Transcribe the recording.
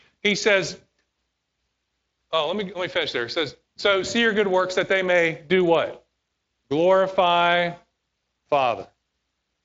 he says, Oh, let me, let me finish there. He says, So see your good works that they may do what? Glorify Father.